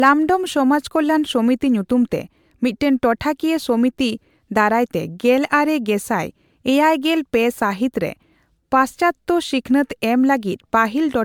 ᱞᱟᱢᱰᱚᱢ ᱥᱚᱢᱟᱡ ᱠᱚᱞᱞᱟᱱ ᱥᱚᱢᱤᱛᱤ ᱧᱩᱛᱩᱢ ᱛᱮ ᱢᱤᱫ ᱴᱟᱝ ᱴᱚᱴᱷᱟᱠᱤᱭᱟᱹ ᱥᱚᱢᱤᱛᱤ ᱫᱟᱨᱟᱭ ᱛᱮ ᱜᱮᱞ ᱟᱨᱮ ᱜᱮᱥᱟᱭ ᱮᱭᱟᱭ ᱜᱮᱞ ᱯᱮ ᱥᱟᱹᱦᱤᱛ ᱨᱮ ᱯᱟᱥᱪᱟᱛᱛᱚ ᱥᱤᱠᱷᱱᱟᱹᱛ ᱮᱢ ᱞᱟᱹᱜᱤᱫ ᱯᱟᱹᱦᱤᱞ